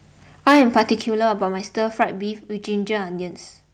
I am particular about my Stir Fry Beef with Ginger Onions